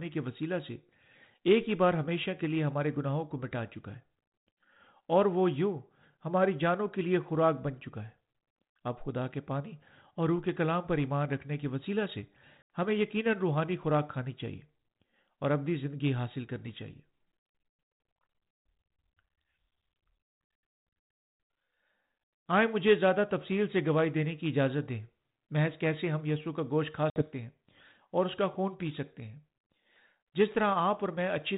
کے وسیلہ سے ایک ہی بار ہمیشہ کے لیے ہمارے گناہوں کو مٹا چکا ہے اور وہ یوں ہماری جانوں کے لیے خوراک بن چکا ہے اب خدا کے پانی اور روح کے کلام پر ایمان رکھنے کے وسیلہ سے ہمیں یقیناً روحانی خوراک کھانی چاہیے اور ابدی زندگی حاصل کرنی چاہیے آئیں مجھے زیادہ تفصیل سے گواہی دینے کی اجازت دیں محض کیسے ہم یسو کا گوشت کھا سکتے ہیں اور اس کا خون پی سکتے ہیں جس طرح آپ اور میں اچھی